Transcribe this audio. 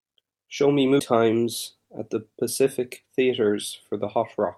Show me movie times at the Pacific Theatres for The Hot Rock